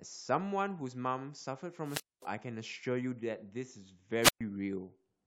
as someone whose mom suffered I can assure you that this is very real